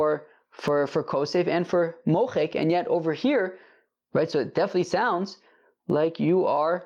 for for, for Kosev and for Mochek, and yet over here, right? So it definitely sounds like you are